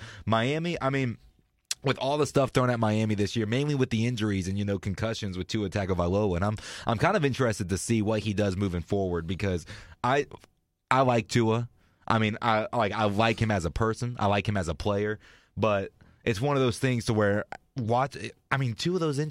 Miami, I mean with all the stuff thrown at Miami this year, mainly with the injuries and you know concussions with Tua Tagovailoa, and I'm I'm kind of interested to see what he does moving forward because I I like Tua. I mean, I like I like him as a person. I like him as a player, but it's one of those things to where watch. I mean, two of those